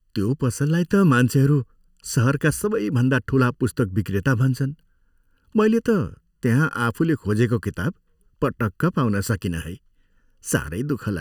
त्यो पसललाई त मान्छेहरू सहरका सबैभन्दा ठुला पुस्तक विक्रेता भन्छन्, मैले त त्यहाँ आफुले खोजेको किताब पटक्क पाउन सकिनँ है। साह्रै दुःख